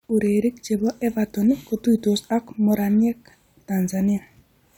Urerik che bo Everton kotuitos ak moraniek Tanzania